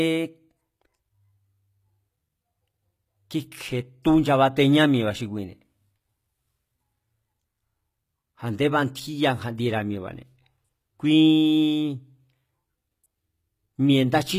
kíkje̱e tú nchbateñá mi̱e̱ba̱ xi kuine̱, a̱ndé bantjiya kja̱ndiera̱ mi̱e̱ba̱ xi kuine̱. Mi̱e̱ nda